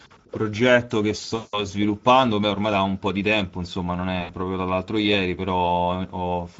progetto che sto sviluppando, beh ormai da un po' di tempo, insomma non è proprio dall'altro ieri, però ho